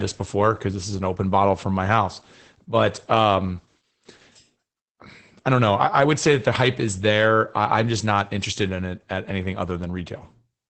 this before because this is an open bottle from my house, but um, I don't know. I, I, would say that the hype is there. I, am just not interested in it at anything other than retail.